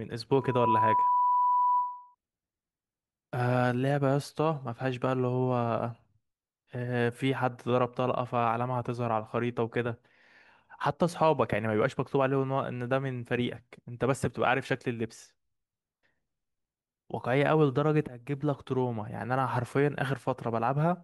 من اسبوع كده ولا حاجه آه اللعبة يا اسطى ما فيهاش بقى اللي هو آه، في حد ضرب طلقة فعلامة هتظهر على الخريطة وكده حتى أصحابك يعني ما بيبقاش مكتوب عليه إن هو- إن ده من فريقك أنت بس بتبقى عارف شكل اللبس واقعية أوي لدرجة هتجيب لك تروما يعني أنا حرفيا آخر فترة بلعبها